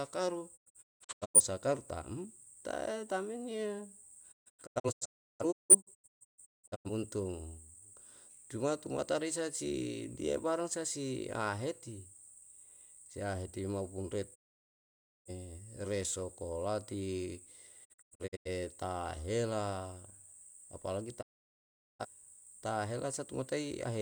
sakaru, kalo sakartam tae tam men yo. Kalo sakaru sam untung, cuma tumata risa si biar barang sa si aheti, si aheti mau ret resopolati, retahela, apalagi tahela sa tumata'i